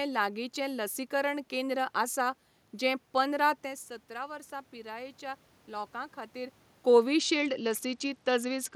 लागींचें लसीकरण केंद्र आसा जें पदरां ते सतरा वर्सां पिरायेच्या लोकां खातीर कोविशिल्ड लसीची तजवीज